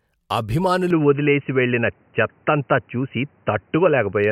అభిమానులు వదిలేసి వెళ్లిన చెత్తంతా చూసి తట్టుకోలేకపోయాను.